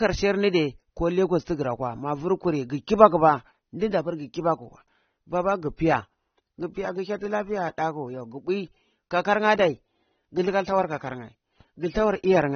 karsheni diye ko legos tugra kwa ma vur kuri gi kibaku ba ndinda pur gi kibaku, baba gpiya gfiya ghyati lafiya ɗaku yo gbui kakarnye adai gilika thawar kakarnye gi thawar iyarnye